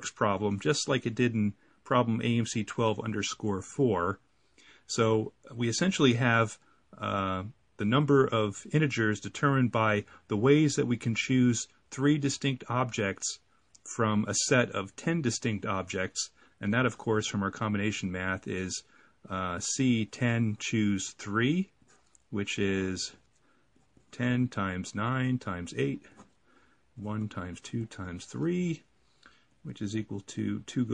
problem, just like it did in problem AMC 12 underscore 4. So we essentially have uh, the number of integers determined by the ways that we can choose three distinct objects from a set of 10 distinct objects. And that, of course, from our combination math is uh, C10 choose 3, which is 10 times 9 times 8, 1 times 2 times 3, which is equal to 2